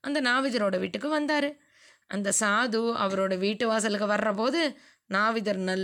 அந்த நாவிதரோட வீட்டுக்கு வந்தார் அந்த சாது அவரோட வீட்டு வாசலுக்கு வர்றபோது நாவிதர் நல்ல